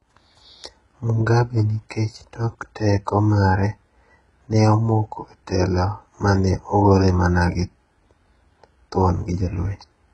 Mugabe nikech tok teko mare ne omoko e telo ma ne ogole mana thuon gi jolweny.